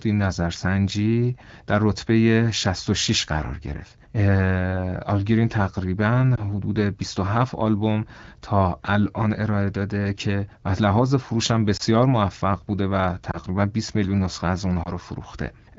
این نظرسنجی در رتبه 66 قرار گرفت آلگرین تقریبا حدود 27 آلبوم تا الان ارائه داده که از لحاظ فروش هم بسیار موفق بوده و تقریبا 20 میلیون نسخه از اونها رو فروخته